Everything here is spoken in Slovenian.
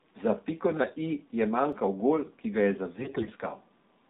Za piko na i je manjkal gol, ki ga je zavzeto iskal.